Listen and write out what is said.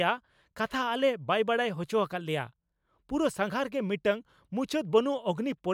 ᱨᱮᱭᱟᱜ ᱠᱟᱛᱷᱟ ᱟᱞᱮ ᱵᱟᱭ ᱵᱟᱰᱟᱭ ᱦᱚᱪᱚ ᱟᱠᱟᱫ ᱞᱮᱭᱟ, ᱯᱩᱨᱟᱹ ᱥᱟᱸᱜᱷᱟᱨ ᱜᱮ ᱢᱤᱫᱴᱟᱝ ᱢᱩᱪᱟᱹᱫ ᱵᱟᱹᱱᱩᱜ ᱚᱜᱽᱱᱤ